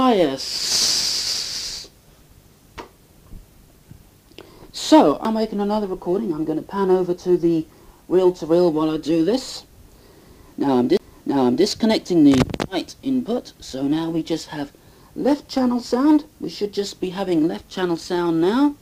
bias. So, I'm now making another recording. I'm going to pan over to the reel-to-reel -reel while I do this. Now I'm disconnecting the right input, so now we just have left channel sound. We should just be having left channel sound now.